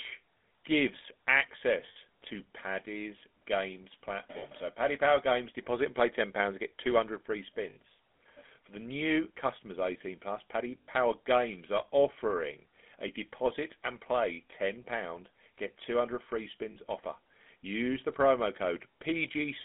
gives access to Paddy's Games platform. So Paddy Power Games deposit and play ten pounds get two hundred free spins. For the new customers 18 plus, Paddy Power Games are offering a deposit and play £10, get 200 free spins offer. Use the promo code